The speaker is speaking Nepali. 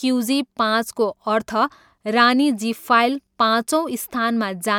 क्युजी पाँचको अर्थ रानी जिफाइल, पाँचौँ स्थानमा